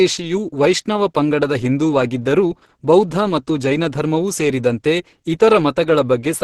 ಪುಲಕೇಶಿಯು ವೈಷ್ಣವ ಪಂಗಡದ ಹಿಂದೂವಾಗಿದ್ದರೂ, ಬೌದ್ಧ ಮತ್ತು ಜೈನಧರ್ಮವೂ ಸೇರಿದಂತೆ ಇತರ ಮತಗಳ ಬಗ್ಗೆ